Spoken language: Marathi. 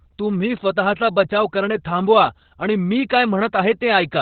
तुम्ही स्वतहाचा बचाव करणे थांबवा आणि मी काय म्हणत आहे ते ऐका.